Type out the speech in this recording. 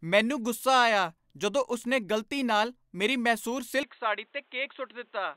ਮੈਨੂੰ ਗੁੱਸਾ ਆਇਆ ਜਦੋਂ ਉਸਨੇ ਗਲਤੀ ਨਾਲ ਮੇਰੀ ਮੈਸੂਰ ਸਿਲਕ ਸਾੜ੍ਹੀ 'ਤੇ ਕੇਕ ਸੁੱਟ ਦਿੱਤਾ।